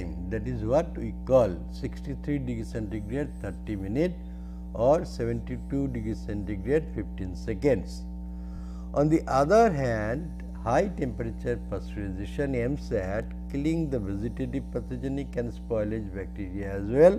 that is what we call 63 degree centigrade 30 minute or 72 degree centigrade 15 seconds. On the other hand, high temperature pasteurization aims at killing the vegetative pathogenic and spoilage bacteria as well